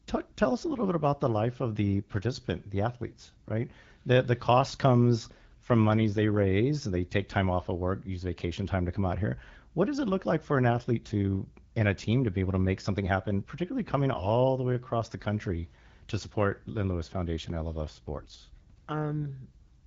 t- tell us a little bit about the life of the participant, the athletes, right? The the cost comes from monies they raise, and they take time off of work, use vacation time to come out here. What does it look like for an athlete to and a team to be able to make something happen, particularly coming all the way across the country to support Lynn Lewis Foundation? LFF sports. Um,